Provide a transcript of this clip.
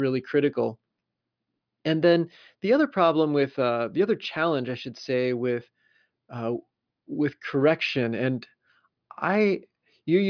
really critical. And then the other problem with uh, the other challenge, I should say, with uh, with correction, and I, you